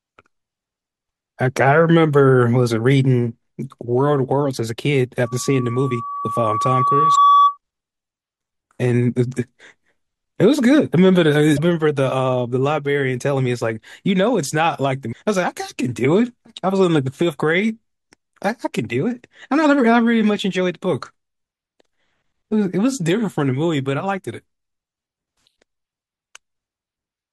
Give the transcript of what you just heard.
Like, I remember was it reading World of Worlds as a kid after seeing the movie with um, Tom Cruise, and it, it was good. I remember the I remember the uh the librarian telling me it's like you know it's not like the I was like I, ca- I can do it. I was in like the fifth grade. I, I can do it. And I never I really much enjoyed the book. It was, it was different from the movie, but I liked it.